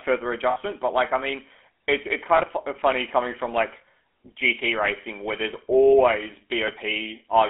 further adjustment. But like, I mean, it's it's kind of f- funny coming from like GT racing where there's always BOP